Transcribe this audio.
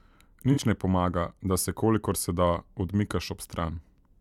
Nič ne pomaga, da se, kolikor se da, odmikaš ob stran.